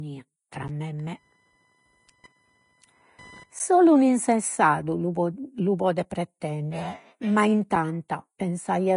ponia tra me e me, solu un'insensadu lu podet pretendere, ma in tanta pensaio